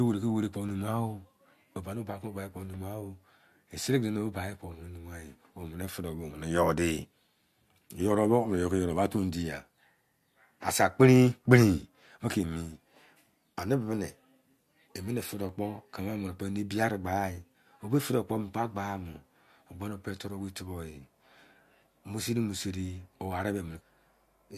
yo weri ko weri kpo o nemighan o rbano ba ki oba ko bai emi kpo onunnugha o esin timu ne bai kpo womini nemugja omini fideme omini you dee you do bo you ki you do ba toun digha asa kprwin kprein mo keemi ani bibi ni emini fido kpo kimu mini mu kpo eni ebi ari gba yi o be fido kpo mipa gba mo ogba pereroru owei tubouemu seri mu seri o ari be mini